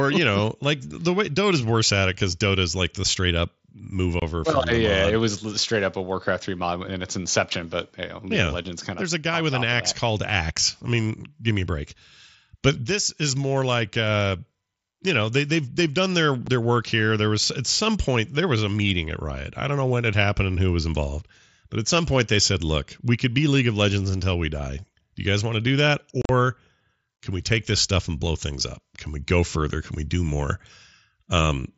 or you know, like the way Dota's worse at it because Dota's like the straight up move over. Well, yeah, it was straight up a Warcraft three mod in its inception, but you know, yeah, Legends kind of. There's a guy with an axe called Axe. I mean, give me a break. But this is more like, uh, you know, they, they've they've done their their work here. There was at some point there was a meeting at Riot. I don't know when it happened and who was involved, but at some point they said, "Look, we could be League of Legends until we die. Do you guys want to do that, or can we take this stuff and blow things up?" Can we go further? Can we do more? Um,